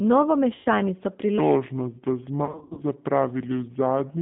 Novomeščani so priložnost za zmago zapravili v zadnjih